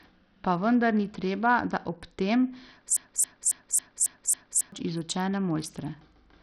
Pa vendar ni treba, da ob tem izučene mojstre.